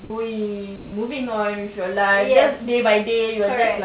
going moving on with your life just day by day you're just